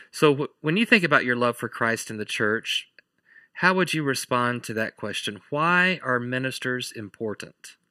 So, when you think about your love for Christ and the church, how would you respond to that question? Why are ministers important?